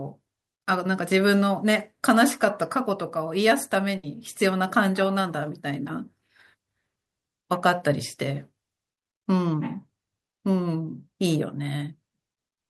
ど、あ、なんか自分のね、悲しかった過去とかを癒すために必要な感情なんだみたいな、分かったりして。うん。うん。いいよね。